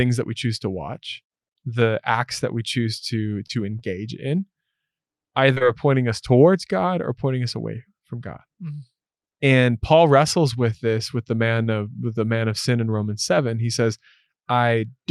things that we choose to watch the acts that we choose to to engage in either are pointing us towards god or pointing us away from god mm-hmm. and paul wrestles with this with the man of with the man of sin in romans 7 he says i